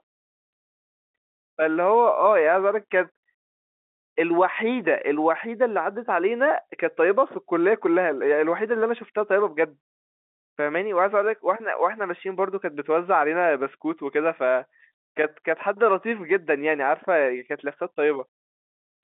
فاللي هو اه يا زارك الوحيدة الوحيدة اللي عدت علينا كانت طيبة في الكلية كلها يعني الوحيدة اللي أنا شفتها طيبة بجد فاهماني وعايز أقول لك وإحنا وإحنا ماشيين برضو كانت بتوزع علينا بسكوت وكده فكانت كانت حد لطيف جدا يعني عارفة يعني كانت لفتات طيبة